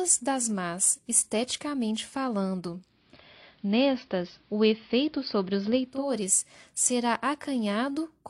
das más, esteticamente falando. Nestas, o efeito sobre os leitores será acanhado